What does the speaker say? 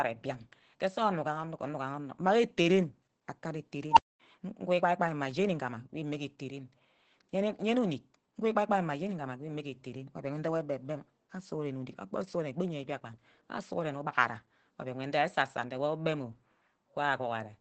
ke nsort onor ugaha onor, mma ke-ren aka efe ren-wuni igbai-gbai mma jeni nguma mme ke ete-ren yene unick, wana igbai-gbai mme jeni nguma mme ke ette ren go oven iduwor ke egbem-gbem awor sughuren egbi yene biakpan, asughuren ubaghara oven ndewor esa sa, ndewor orgbem oh wa aguhure